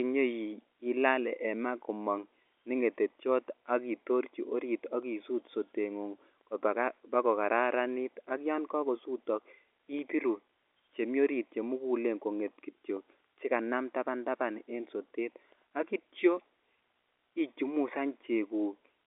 inyoilal en maa komok ne ngetetyo ak itorchi orit ak isut sotenfunf bakokararanit ak yan kakosotok ibiru chemi orit chamokulen konget kityok che kanam tapn tapnen sotet akityo ichumusan cheguk